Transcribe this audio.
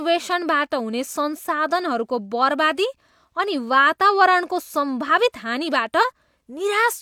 अन्वेषणबाट हुने संसाधनहरूको बर्बादी अनि वातावरणको सम्भावित हानिबाट निराश